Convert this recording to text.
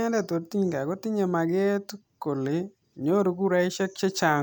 Akinendet Odinga kotinye mageet kole nyoru kuraishek chechang